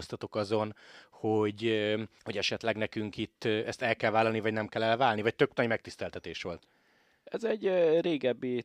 azon, hogy, eh, hogy esetleg nekünk itt eh, ezt el kell vállalni, vagy nem kell elválni, vagy tök nagy megtiszteltetés volt? Ez egy régebbi